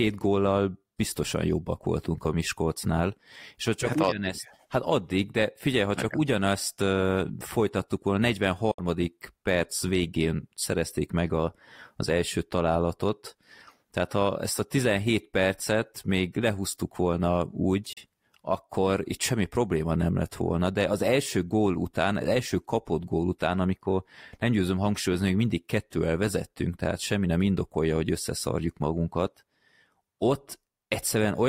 két góllal biztosan jobbak voltunk a Miskolcnál, és ha csak hát ugyanezt, Hát addig, de figyelj, ha csak ugyanazt uh, folytattuk volna, 43. perc végén szerezték meg a, az első találatot, tehát ha ezt a 17 percet még lehúztuk volna úgy, akkor itt semmi probléma nem lett volna, de az első gól után, az első kapott gól után, amikor nem győzöm hangsúlyozni, hogy mindig kettővel vezettünk, tehát semmi nem indokolja, hogy összeszarjuk magunkat, ott egyszerűen olyan